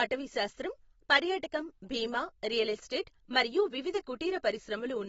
అటవీశాస్త్రం, పర్యాటకం, బీమా, real estate, మరియు వివిధ కుటీర పరిశ్రమలు